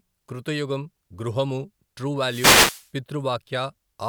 కృత యుగం, గృహము, టృ వాల్యూస్, పితృవాక్య,